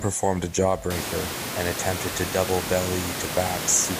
performed a jawbreaker, and attempted a double belly-to-back